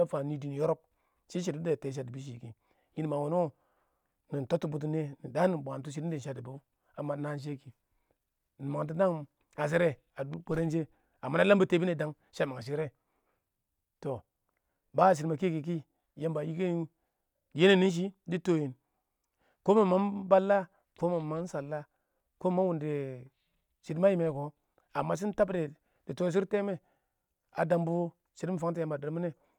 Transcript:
ba fam nɪ dɪɪn yɔrɔb nɪn ma wuna wɪɪn nɪ txts bʊtʊn niyɛ a dʊr shidin da iɪng shɪ a dubs a mab naan shiye kɪ, nɪ mang tɔ naan ngashare a dʊr bwaren shɪya na lambu tebun niyɛ danj shɪ a mang shre kʊ mɪ mang balla kɪ mɪ mang shalla kɪ ma wunda shɪdo ma yimme kʊ shɪ iɪng dabuda tidishir tɛɛ mwee a dambo shɪdo mɪ fans tɔ Yamba a diirmin